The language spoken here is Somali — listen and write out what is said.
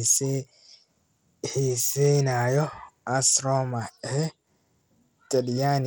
xiiseynayo AS Roma ee Talyaaniga